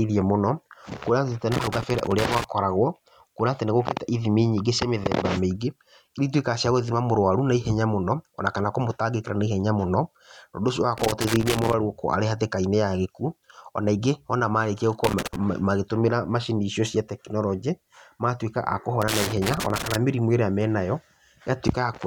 mũno kũona atĩ, na hau kabere ũrĩa gwakoragwo kuona nĩ gũkĩte ithimi nyingĩ cia mĩthemba mĩingĩ iria ituĩkaga cia gũthima mũrũaru na ihenya mũno ona kũmũtangĩkĩra na ihenya mũno. Ũndũ ũcio ũgakorwo ũteithĩrĩirie mũrwaru gũkorwo arĩ hatĩka-inĩ ya gĩkuũ, ona ingĩ marĩkia gũkorwo magĩtũmĩra macini icio cia tekinoronjĩ magatuĩka a kũhona naihenya, ona kana mĩrimũ ĩrĩa marĩ nayo ĩgatuĩka ya